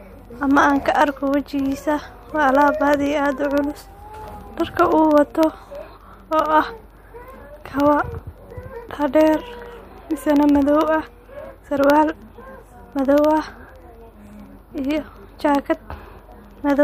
ama an ka arko wajigisa caalab aad iyo aad u culus ,dharka u wata oo ah kabo dadher misena madow ah sarwal ,mise jakad madow